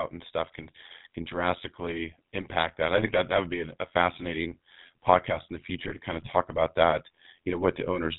and stuff can can drastically impact that. I think that that would be a, a fascinating podcast in the future to kind of talk about that. You know, what do owners